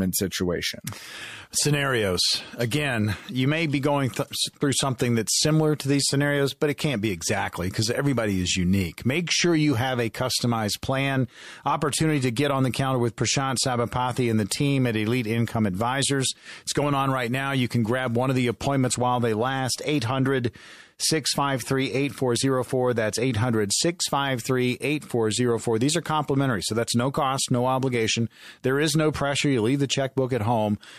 situation. Scenarios. Again, you may be going th- through something that's similar to these scenarios, but it can't be exactly because everybody is unique. Make sure you have a customized plan. Opportunity to get on the counter with Prashant Sabapathy and the team at Elite Income Advisors. It's going on right now. You can grab one of the appointments while they last. 800- 653 8404. That's 800 653 8404. These are complimentary, so that's no cost, no obligation. There is no pressure. You leave the checkbook at home.